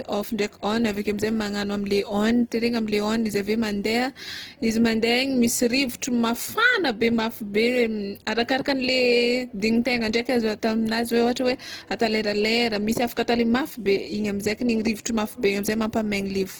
off ndraiky on aveke amizay magnano amle on tirena amle on izy aveo mandeha izy mandeha igny misy rivotro mafagna be mafy be arakarakanle dignintegna ndraika azo atao aminazy hoe ôhatra hoe atao leralera misy afaka atao le mafy be igny amizay de igny rivotro mafy be igny amizay mampamegny le